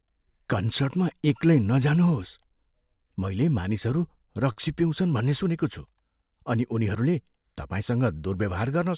कन्सर्टमा एक्लै नजाउनुहोस्। मैले मानिसहरू रक्सी पिउँछन् भन्ने सुनेको छु अनि उनीहरूले तपाईँसँग दुर्व्यवहार गर्न